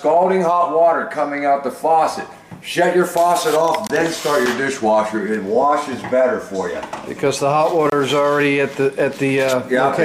scalding hot water coming out the faucet. Shut your faucet off, then start your dishwasher. It washes better for you. Because the hot water is already at the at the uh, yep,